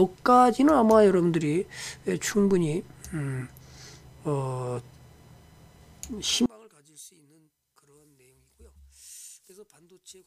여기까지는 아마 여러분들이 예, 충분히 음, 어, 희망을 가질 수 있는 그런 내용이고요. 그래서 반도체